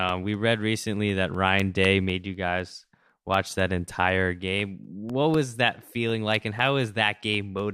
Uh, we read recently that Ryan Day made you guys watch that entire game. What was that feeling like, and how is that game